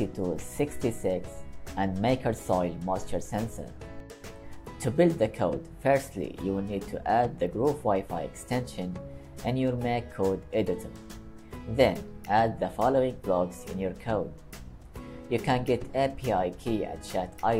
8266, and Maker Soil Moisture Sensor. To build the code, firstly, you will need to add the Grove Wi-Fi extension in your MakeCode editor. Then, add the following blocks in your code. You can get API key and chat